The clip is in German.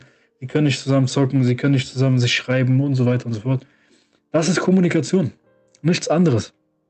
sie können nicht zusammen zocken, sie können nicht zusammen sich schreiben und so weiter und so fort. Das ist Kommunikation. Nichts anderes.